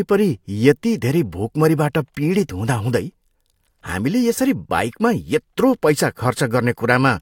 वरिपरि यति धेरै भोकमरीबाट पीडित हुँदा हुँदै हामीले यसरी बाइकमा यत्रो पैसा खर्च गर्ने कुरामा